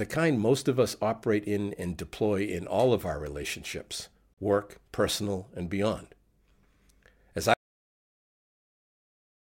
the kind most of us operate in and deploy in all of our relationships, work, personal, and beyond. As I